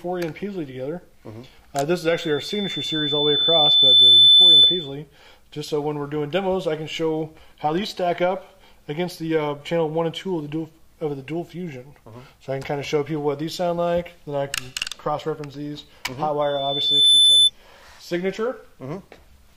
Euphoria and Paisley together. Mm-hmm. Uh, this is actually our signature series all the way across, but the Euphoria and Paisley, just so when we're doing demos, I can show how these stack up against the uh, channel 1 and 2 of the dual, of the dual fusion. Uh -huh. So I can kind of show people what these sound like, then I can cross-reference these. Mm -hmm. Hotwire, obviously, because it's in signature. Mm-hmm.